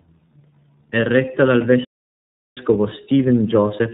È retta dal vescovo Steven Joseph